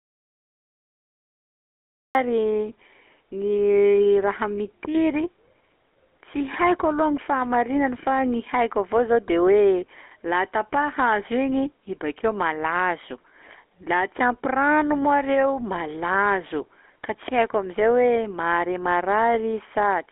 marary gny raha mitiry, tsy haiko aloha gn' fahamarinany fa gny haiko avao zao de hoe: laha tapaha hazo igny, i bakeo malazo; laha tsy ampy rano moa reo malazo, ka tsy haiko am'izay hoe mahare marary i sa